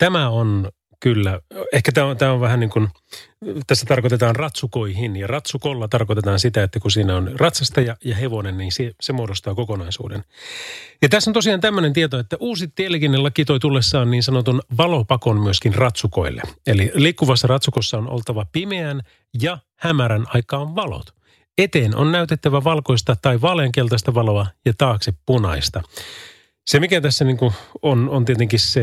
tämä on kyllä, ehkä tämä on, tämä on vähän niin kuin, tässä tarkoitetaan ratsukoihin ja ratsukolla tarkoitetaan sitä, että kun siinä on ratsastaja ja hevonen, niin se, se muodostaa kokonaisuuden. Ja tässä on tosiaan tämmöinen tieto, että uusi laki toi tullessaan niin sanotun valopakon myöskin ratsukoille. Eli liikkuvassa ratsukossa on oltava pimeän ja hämärän aikaan valot. Eteen on näytettävä valkoista tai vaaleankeltaista valoa ja taakse punaista. Se, mikä tässä niin kuin on, on tietenkin se